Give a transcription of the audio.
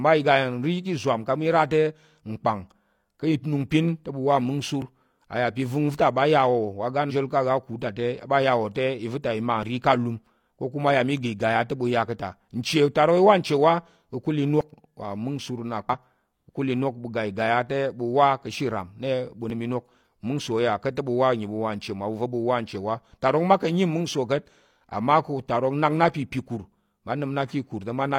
Amma iga n ri ki ìzwam kan mi ra te ngkpang, ki nungpin te bu wa mman isur ayape ivinvita ba yawo wa ga nanjol ka ga aku tate aba yawo te iva̱ ta te ima ri ka lum ko kuma ya mi gigaya ta bu ya kata. nce utaroh iwa nce wa kakul inok wan mmun sur, kakul inok bu gigaya te bu wa ka sha ram te bu nim inok nman so iya kate bu wa inyi bu wa nche ma bu van bu wa nche wa,. utarok ma ka nnyi mmun nso ka̱t, amma utarok ka̱ nak nna pa̱ ìpikur ka̱kul mma nəm na ká̱ ìkur te mma